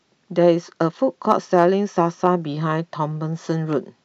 there is a food court selling Salsa behind Thompson's room